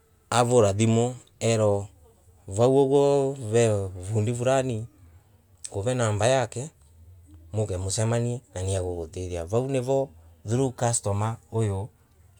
Avurathimu erwa vau ugwo ve fundi fulani. nguve number yake muko. mucemanie niguo agutethie. Vau nivo customer uyu